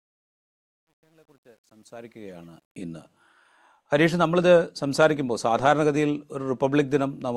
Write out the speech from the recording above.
നേരിടുന്നത് ഈ വിഷയങ്ങളെക്കുറിച്ച് സംസാരിക്കുകയാണ് ഇന്ന് ഹരീഷ് നമ്മളിത് സംസാരിക്കുമ്പോൾ സാധാരണഗതിയിൽ ഒരു റിപ്പബ്ലിക് ദിനം